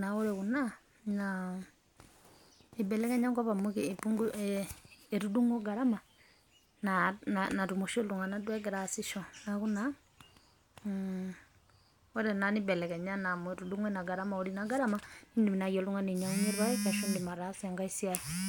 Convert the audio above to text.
naa ore kunaa naa eibelekenya enkop amu etudung'o gharama natumo oshi ltungana duo egira aashisho naaku naa neibelekenya naa amu etudung'o ina gharama ore ina gharama nindim naa ltungani ainyang'unye lpaek ashu ataasie engae siai